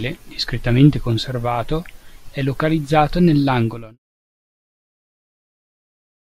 discretamente conservato, è localizzato nell’angolo a Nord-Ovest della chiesa.